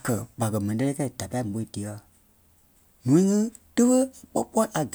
kɛ́ ɓa kɛ́ m̀ɛnii lɛ́lɛɛ kɛ̂i da pâi m̀ôi diyɛɛ núui ŋí ti ɓé kpɔ́kpɔɔi a